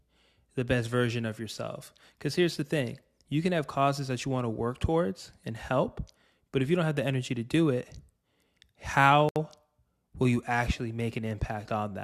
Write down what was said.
the best version of yourself. Because here's the thing you can have causes that you want to work towards and help, but if you don't have the energy to do it, how will you actually make an impact on